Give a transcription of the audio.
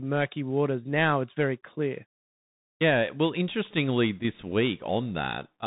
murky waters. Now it's very clear. Yeah, well, interestingly, this week on that,